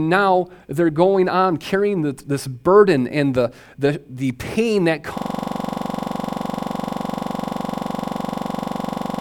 now they're going on carrying the, this burden and the, the, the pain that comes walking